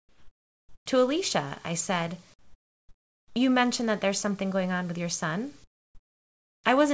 To Alicia, I said, You mentioned that there's something going on with your son? I wasn't